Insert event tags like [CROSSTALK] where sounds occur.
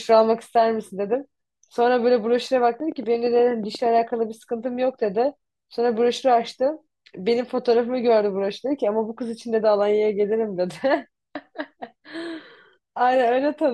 almak ister misin dedim. Sonra böyle broşüre baktı dedi ki benim de dedim, dişle alakalı bir sıkıntım yok dedi. Sonra broşürü açtı. Benim fotoğrafımı gördü broşür dedi ki ama bu kız için de Alanya'ya gelirim dedi. [LAUGHS] Aynen öyle